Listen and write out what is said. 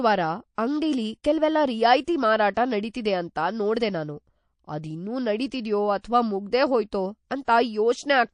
ಅಂಗ್ಡಿಲಿ ಕೆಲ್ವೆಲ್ಲ ರಿಯಾಯ್ತಿ ಮಾರಾಟ ನಡೀತಿದೆ ಅಂತ ನೋಡ್ದೆ ನಾನು. ಅದು ಇನ್ನೂ ನಡೀತಿದ್ಯೋ ಅಥ್ವಾ ಮುಗ್ದೇಹೋಯ್ತೋ ಅಂತ ಯೋಚ್ನೆ